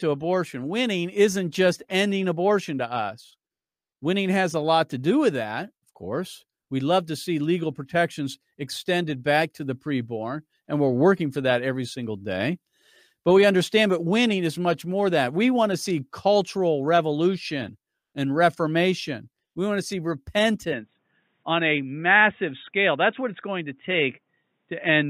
to abortion, winning isn't just ending abortion to us. Winning has a lot to do with that, of course. We'd love to see legal protections extended back to the preborn, and we're working for that every single day. But we understand that winning is much more that. We want to see cultural revolution and reformation. We want to see repentance on a massive scale. That's what it's going to take to end